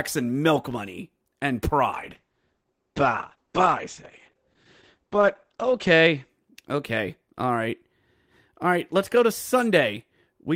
and milk money and pride. Bah, bah, I say. But okay, okay, all right, all right. Let's go to Sunday. We